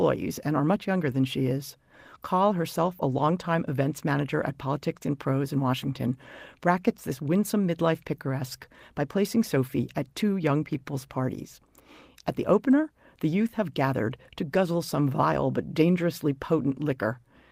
employees and are much younger than she is. Coll herself a longtime events manager at Politics and Prose in Washington, brackets this winsome midlife picaresque by placing Sophie at two young people's parties. At the opener, the youth have gathered to guzzle some vile but dangerously potent liquor.